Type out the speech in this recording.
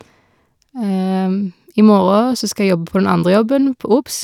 I morgen så skal jeg jobbe på den andre jobben, på Obs.